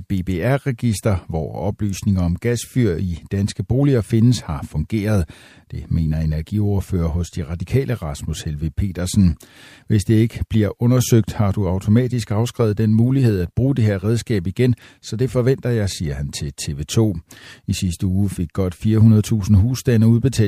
BBR-register, hvor oplysninger om gasfyr i danske boliger findes, har fungeret. Det mener energiordfører hos de radikale Rasmus Helve Petersen. Hvis det ikke bliver undersøgt, har du automatisk afskrevet den mulighed at bruge det her redskab igen, så det forventer jeg, siger han til TV2. I sidste uge fik godt 400.000 husstande udbetalt